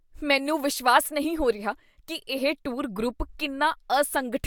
ਮੈਨੂੰ ਵਿਸ਼ਵਾਸ ਨਹੀਂ ਹੋ ਰਿਹਾ ਕੀ ਇਹ ਟੂਰ ਗਰੁੱਪ ਕਿੰਨਾ ਅਸੰਗਠਿਤ